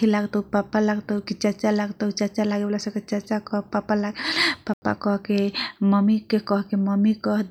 लागि क के पापा लागतौ कि चाचा लागतौ चाचा लागेवाला सबसे पापा लागेवाला सबके पापा कह ममी कह